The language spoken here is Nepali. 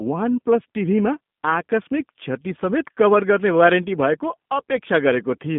वान प्लस टिभीमा आकस्मिक क्षति समेत कभर गर्ने वारेन्टी भएको अपेक्षा गरेको